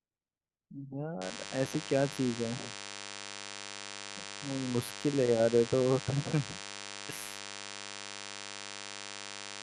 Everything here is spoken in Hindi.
यार ऐसी क्या चीज है वो मुश्किल है यार ये तो